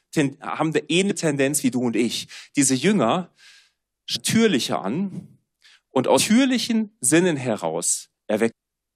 haben eine ähnliche Tendenz wie du und ich. Diese Jünger schauen Natürliche an und aus natürlichen Sinnen heraus erwächst